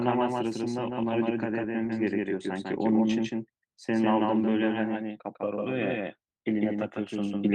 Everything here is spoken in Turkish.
karnaval sırasında onlara dikkat etmemiz gerekiyor sanki. Onun için senin aldığın böyle hani kaplar oluyor ya eline takıyorsun